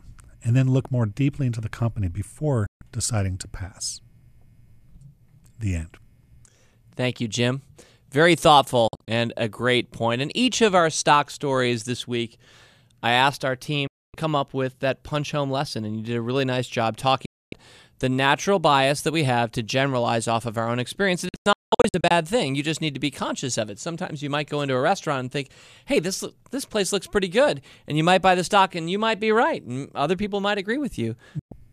and then look more deeply into the company before deciding to pass. The end. Thank you, Jim. Very thoughtful and a great point. In each of our stock stories this week, I asked our team come up with that punch home lesson, and you did a really nice job talking the natural bias that we have to generalize off of our own experience. And it's not always a bad thing. You just need to be conscious of it. Sometimes you might go into a restaurant and think, hey, this, this place looks pretty good. And you might buy the stock and you might be right. And other people might agree with you.